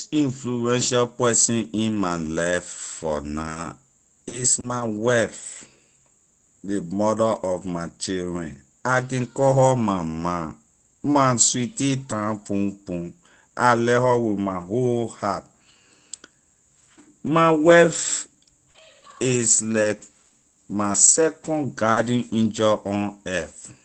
influential person in my life for now is my wife ley morlor of my children I can call her my ma my sweetie tanpupu I like her with my whole heart my wife is like my second guarding angel on earth